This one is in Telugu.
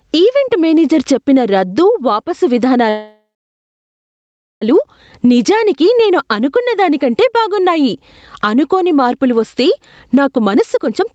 ఈవెంట్ మేనేజర్ చెప్పిన రద్దు, వాపసు విధానాలు నిజానికి నేను అనుకున్నదానికంటే బాగున్నాయి! అనుకోని మార్పులు వస్తే నాకు మనసు కొంచెం